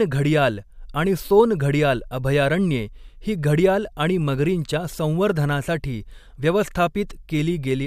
घडियाल आणि सोन घडियाल अभयारण्ये ही घडियाल आणि मगरींच्या संवर्धनासाठी व्यवस्थापित केली गेली